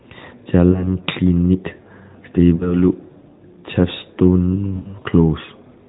Jalan Klinik Stable Loop Chepstow Close